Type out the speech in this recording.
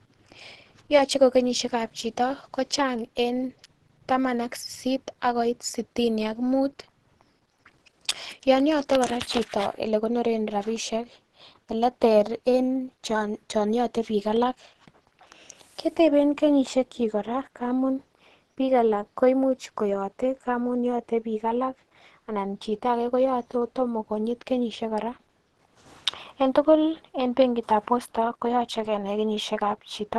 yoche ko kenyisiek ab chito ko chang en taman ak sisisit akoi sitini ak mut. Yon yote chito kora elekonoren rapisiek eleter en chon yote biik alak keteben kenyisiek kyik kora amun biik alak koimuch koyote amun yote biik alak anan chito age koyote kotomo konyit kenyisiek kora en tugul en benkit ab Posta kooche kenai kenyisiek ab chito